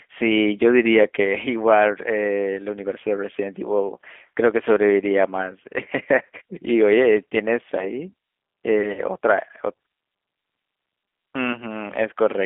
sí, yo diría que igual eh, el universo de Resident Evil. Creo que sobreviviría más. Y oye, ¿tienes ahí eh, otra? ot- Ujú, es